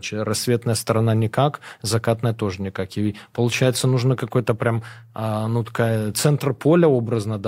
короче, рассветная сторона никак, закатная тоже никак. И получается, нужно какой-то прям, а, ну, такая, центр поля образно,